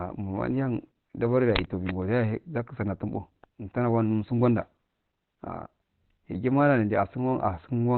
moma ndihan dabarida yita bimboyahe zaktanatum-o intawan sumbon da sh yagimada asunbon asun wan